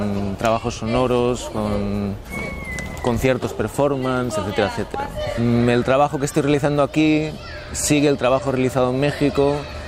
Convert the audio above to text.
con trabajos sonoros, con conciertos, performance, etcétera, etcétera. Mm, el trabajo que estoy realizando aquí sigue el trabajo realizado en México.